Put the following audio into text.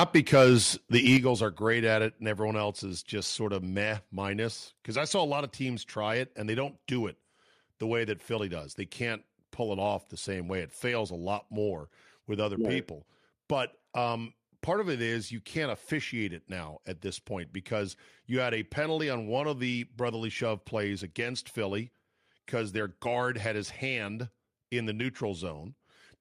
not because the Eagles are great at it and everyone else is just sort of meh minus. Because I saw a lot of teams try it and they don't do it the way that Philly does. They can't pull it off the same way. It fails a lot more with other yeah. people. But um, part of it is you can't officiate it now at this point because you had a penalty on one of the brotherly shove plays against Philly because their guard had his hand in the neutral zone.